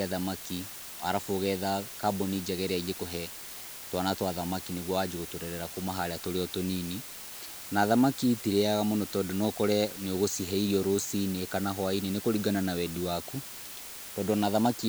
thamaki, arabu ũgetha kambuni njega ĩrĩa ĩngĩkũhe twana twa thamaki nĩguo wanjie gũtũrerera kuma tũrĩ o harĩa tũnini. Na thamaki itirĩaga mũno tondũ no ũkore nĩũgũcihe irio rũciinĩ kana hwainĩ; nĩ kũringana na wendi waku, tondũ ona thamaki